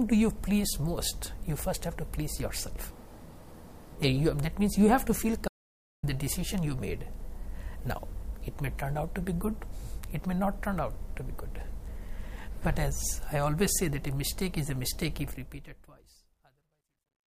do you please most? You first have to please yourself. You, that means you have to feel the decision you made. Now, it may turn out to be good, it may not turn out to be good. But as I always say that a mistake is a mistake if repeated twice, otherwise it is a learning